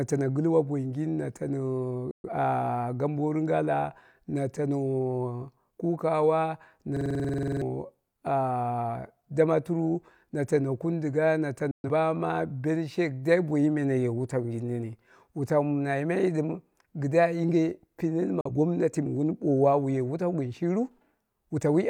Tano gɨlwa boingin, na tana gambo rungala, na tano kukawa, na tano ah damaturu, na tano kunduga, na tana bama, benshek dai boingin me naye wutau nene, wutau mɨna yimayi dɨn kɨdda yinge pinen ma gomnati mɨ wun ɓoowa, wu ye wutau gɨn shiru? Wutauwi